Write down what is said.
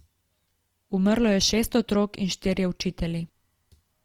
Umrlo je šest otrok in štirje učitelji.